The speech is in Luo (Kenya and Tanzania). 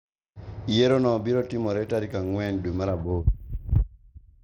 yiero no biro timore tarik ang'en dwe mar aboro